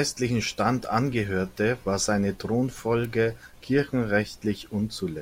geistlichen Stand angehörte, war seine Thronfolge kirchenrechtlich unzulässig.